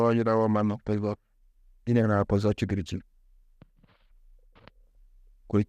yidawo, mannu dîne hunã kuzo čudurî čî, kôi